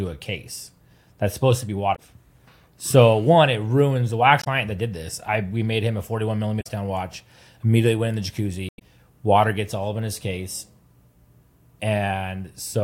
a case that's supposed to be waterproof. So one, it ruins. Well, I client that did this. I we made him a 41 millimeter down watch. Immediately went in the jacuzzi. Water gets all up in his case, and